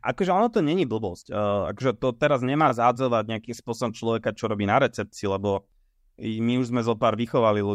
akože ono to není blbosť. Uh, akože to teraz nemá zádzovať nejaký spôsob človeka, čo robí na recepcii, lebo my už sme zo pár vychovali